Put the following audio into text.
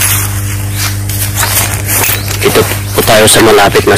dito po tayo sa malapit na